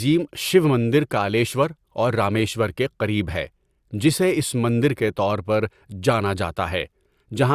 عظیم شیو مندر کالیشور اور رامیشور کے قریب ہے جسے اس مندر کے طور پر جانا جاتا ہے جہاں